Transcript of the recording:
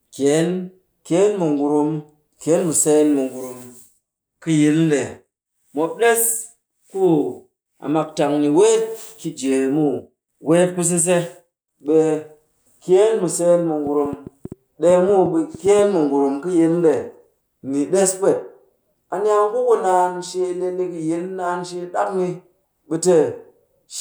Kyeen mu ngurum ɗikin yil, kyeen mu ngurum, kyeen mu seen mu ngurum kɨ yil nde, mop ɗess ku a mak tang ni weet ki jee muw. weet ki sise, ɓe kyeen mu seen mu ngurum, ɗeng muw ɓe kyeen mu ngurum kɨ yil nde ni ɗess pwet. A ni a nguku naan shee le ni kɨ yil, naan shee ɗak ni. Ɓe te